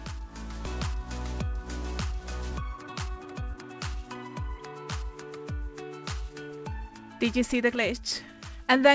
Did you see the glitch? And then